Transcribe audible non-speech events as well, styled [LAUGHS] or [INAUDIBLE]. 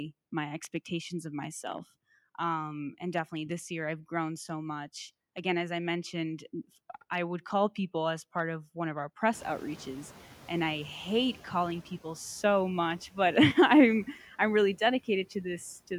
my expectations of myself. Um, and definitely this year, I've grown so much. Again, as I mentioned, I would call people as part of one of our press outreaches, and I hate calling people so much, but [LAUGHS] I'm I'm really dedicated to this to